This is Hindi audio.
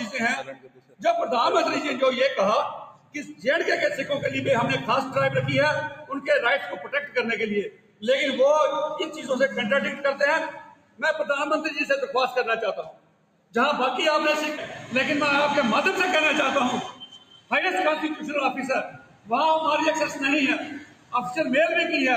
चीज़ें हैं जब प्रधानमंत्री जी जो ये कहा किस जे के, के सिखों के लिए भी हमने खास ड्राइव रखी है उनके राइट्स को प्रोटेक्ट करने के लिए लेकिन वो इन चीज़ों से कंट्राडिक्ट करते हैं मैं प्रधानमंत्री जी से दरख्वास्त करना चाहता हूँ जहाँ बाकी आपने सिख लेकिन मैं आपके माध्यम से कहना चाहता हूँ हाइस्ट कॉन्स्टिट्यूशनल ऑफिसर वहाँ हमारी एक्सेस नहीं है ऑफिसर मेल भी की है